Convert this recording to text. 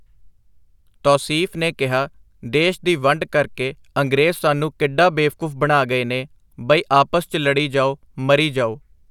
ਤੌਸੀਫ਼ ਨੇ ਕਿਹਾ, ਦੇਸ਼ ਦੀ ਵੰਡ ਕਰਕੇ ਅੰਗਰੇਜ਼ ਸਾਨੂੰ ਕਿੱਡਾ ਬੇਵਕੂਫ਼ ਬਣਾ ਗਏ ਨੇ ਬਈ ਆਪਸ 'ਚ ਲੜੀ ਜਾਓ, ਮਰੀ ਜਾਓ.